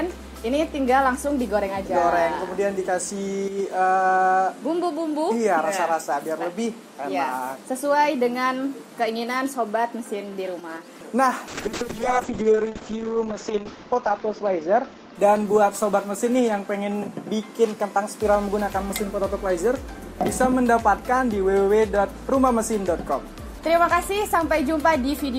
ini tinggal langsung digoreng aja. Goreng, kemudian dikasih eh, bumbu-bumbu. Uh, iya, rasa-rasa biar iya. lebih enak. Iya. Sesuai dengan keinginan sobat mesin di rumah. Nah, itu dia video review mesin potato slicer dan buat sobat mesin nih yang pengen bikin kentang spiral menggunakan mesin prototipe laser, bisa mendapatkan di www.rumahmesin.com. Terima kasih, sampai jumpa di video